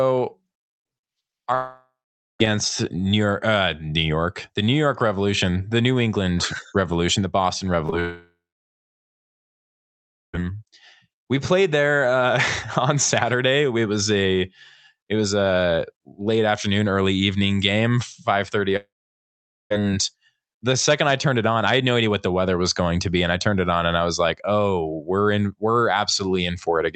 So against New York, uh, New York, the New York Revolution, the New England Revolution, the Boston Revolution, Revolution we played there uh, on Saturday. It was a it was a late afternoon, early evening game, five thirty and the second I turned it on, I had no idea what the weather was going to be, and I turned it on, and I was like, "Oh, we're in, we're absolutely in for it